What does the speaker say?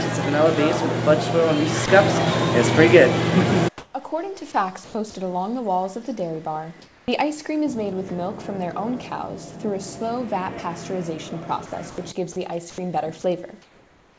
It's a vanilla base with fudge swirl and Reese's Cups, and it's pretty good. According to facts posted along the walls of the dairy bar, the ice cream is made with milk from their own cows through a slow vat pasteurization process, which gives the ice cream better flavor.